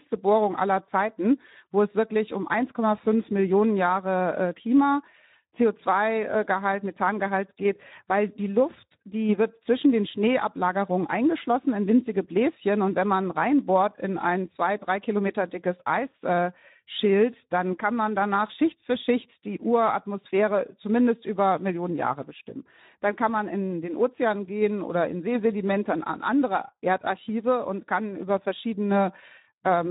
Bohrung aller Zeiten, wo es wirklich um 1,5 Millionen Jahre äh, Klima CO2-Gehalt, äh, Methangehalt geht, weil die Luft, die wird zwischen den Schneeablagerungen eingeschlossen in winzige Bläschen und wenn man reinbohrt in ein zwei, drei Kilometer dickes Eisschild, dann kann man danach Schicht für Schicht die Uratmosphäre zumindest über Millionen Jahre bestimmen. Dann kann man in den Ozean gehen oder in Seesedimenten an andere Erdarchive und kann über verschiedene ähm,